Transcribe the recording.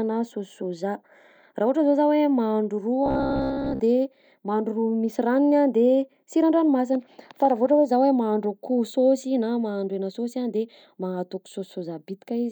na saosy soja. Raha ohatra zao za hoe mahandro ro a de mahandro ro misy ranony a de siran-dranomasina, fa raha vao ohatra hoe za hoe mahandro akoho saosy na mahandro hena saosy de magnataoko saosy soja bitika